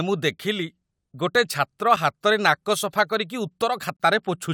ମୁଁ ଦେଖିଲି ଗୋଟେ ଛାତ୍ର ହାତରେ ନାକ ସଫା କରିକି ଉତ୍ତର ଖାତାରେ ପୋଛୁଚି